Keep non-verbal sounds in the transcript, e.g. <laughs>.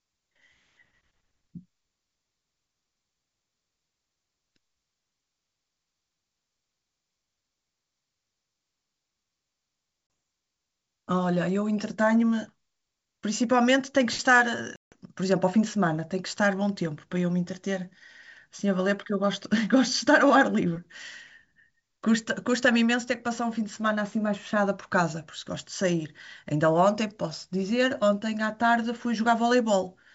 Olha, eu entretenho-me, principalmente tenho que estar, eh, por exemplo, ao fim de semana, tem que estar bom tempo para eu me entreter assim a valer, porque eu gosto, <laughs> gosto de estar ao ar livre. Custa, custa-me imenso ter que passar um fim de semana assim mais fechada por casa, porque gosto de sair. Ainda ontem, posso dizer, ontem à tarde fui jogar voleibol.